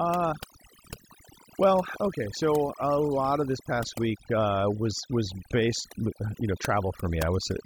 Uh, well, okay. So a lot of this past week uh, was was based, uh, you know, travel for me. I was uh,